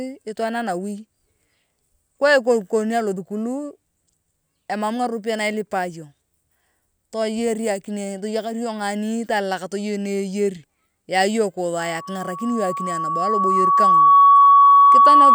itwaan anawi kwai koku kon alothukul emam ngaropiae na ilipae iyong toyakayar iyong nganeitoyei akine na eyari ya iyong kiwothayia kingarakini iyong akine nabo aloboyer kangalo kitnia